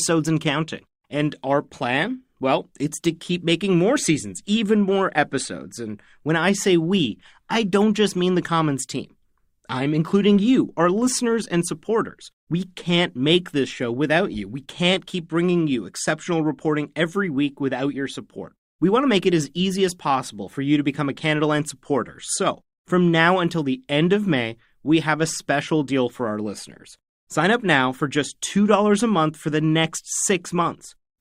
episodes and counting. And our plan? Well, it's to keep making more seasons, even more episodes. And when I say we, I don't just mean the Commons team. I'm including you, our listeners and supporters. We can't make this show without you. We can't keep bringing you exceptional reporting every week without your support. We want to make it as easy as possible for you to become a Canadaland supporter. So, from now until the end of May, we have a special deal for our listeners. Sign up now for just $2 a month for the next six months.